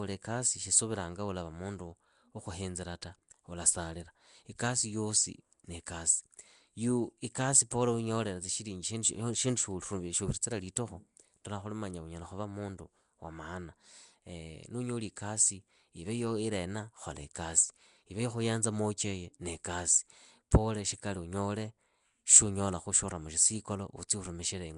ikasi shi suviranga ulava mundu wa khuhinzira ta ulasalila. Ikasi yosi ni ikasi. Ikasi pora wuunyolela shindu shya khuviritsa litukhu, ndola khuli unyala khuva mundu wa maana. nuunyoli ikasi ive yoyo ilena khola ikasi, ive ya khuyenza muuchoiyi niikasi. Pora shikali unyole shuunyolakhu shuura mushisikolo utsi urumikhile ingo